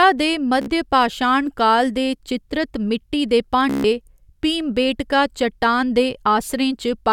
दे मध्यपाशाण काल ​​दे चित्रत मिट्टी दे भांडे भीमबेटका चट्टान दे आसरें च